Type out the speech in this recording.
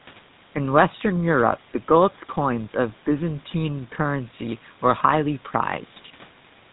In Western Europe, the gold coins of Byzantine currency were highly prized.